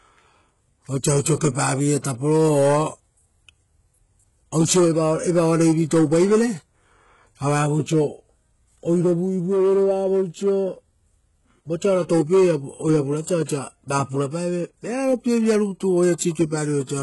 osa oisio kepavia tapo o. Oisio evoarei ra vavoisio oirovu ivuevere vavoisio. Vosa ora toupieu oira vurasa osa va purapaeve, vearopievirarutu oirasitueparivere osia